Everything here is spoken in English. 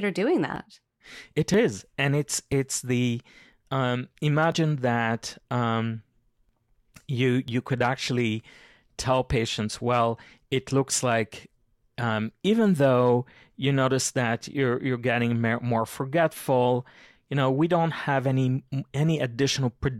doing that. It is. And it's, it's the, um, imagine that um, you, you could actually tell patients, well, it looks like um, even though you notice that you're you're getting more forgetful, you know we don't have any any additional